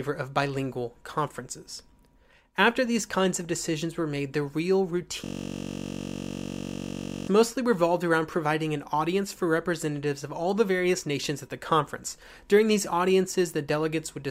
of bilingual conferences. After these kinds of decisions were made, the real routine mostly revolved around providing an audience for representatives of all the various nations at the conference. During these audiences, the delegates would